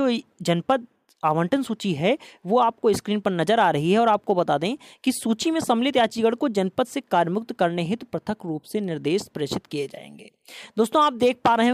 जो जनपद आवंटन सूची है वो आपको स्क्रीन पर नजर आ रही है और आपको बता दें कि सूची में सम्मिलित याचीगढ़ को जनपद से कार्यमुक्त करने हेतु तो पृथक रूप से निर्देश प्रेषित किए जाएंगे दोस्तों आप देख पा रहे